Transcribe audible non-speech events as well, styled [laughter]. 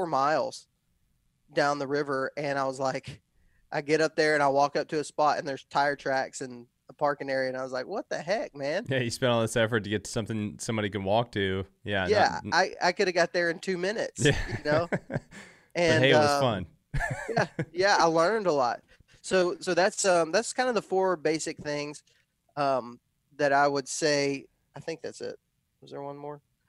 miles down the river, and I was like, I get up there and I walk up to a spot, and there's tire tracks and parking area, and I was like, "What the heck, man?" Yeah, you spent all this effort to get to something somebody can walk to. Yeah, yeah, not... I I could have got there in two minutes. Yeah. you know. [laughs] and hey, it was um, fun. yeah, yeah, I learned a lot. So so that's um that's kind of the four basic things, um that I would say. I think that's it. Was there one more?